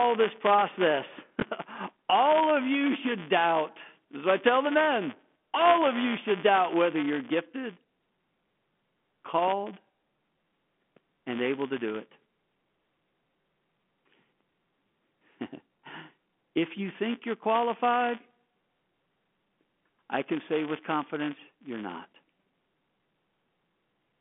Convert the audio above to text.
this process, all of you should doubt. This is what I tell the men. All of you should doubt whether you're gifted, called, and able to do it. if you think you're qualified, I can say with confidence, you're not.